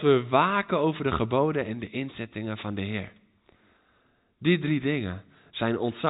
we waken over de geboden en de inzettingen van de Heer. Die drie dingen zijn ontzag.